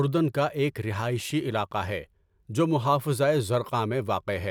اردن کا ایک رہائشی علاقہ ہے جو محافظۂ زرقاء میں واقع ہے۔